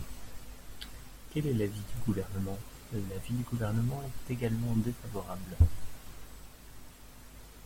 Quel est l’avis du Gouvernement ? L’avis du Gouvernement est également défavorable.